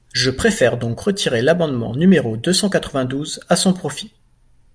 Je préfère donc retirer l’amendement numéro deux cent quatre-vingt-douze à son profit.